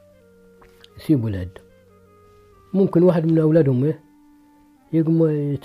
سيبوا العده ممكن واحد من اولادهم ايه يقوموا